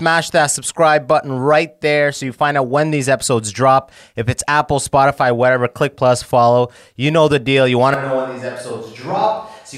smash that subscribe button right there so you find out when these episodes drop. If it's Apple, Spotify, whatever, click plus, follow. You know the deal. You want to know when these episodes drop so you